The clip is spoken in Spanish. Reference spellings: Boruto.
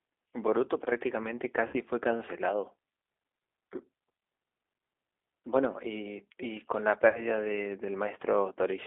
Boruto prácticamente casi fue cancelado. Eh, Bueno, y, y con la pérdida de- del maestro